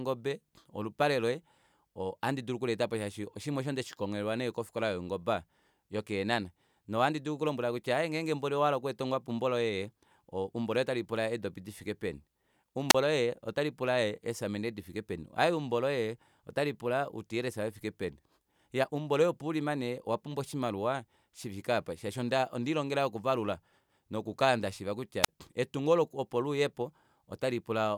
sheengobe olupale loye ohandi dulu okusheetapo shashi onima asho ondeshi lilongela nee kofikola aayo youngoba yokeenhana nohandi dulu okukulombwela kutya aye mboli ngenge owahala okutungapo eumbo loye eumbo loye otalipula eedopi difike peni eumbo loye otalipula ee cements difike peni aye eumbo loye otalipula ou tires vefike peni eumbo loye opo ulimane owaumbwa oshimaliwa shifike aapa shaash ondilongela yoo okuvalula nokukala ndashiiva kutya etungo opo luuyepo otalipula